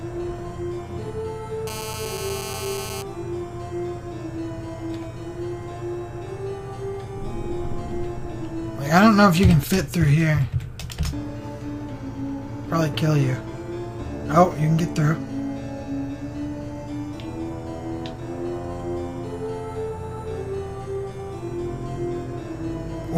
Like, I don't know if you can fit through here. Probably kill you. Oh, you can get through.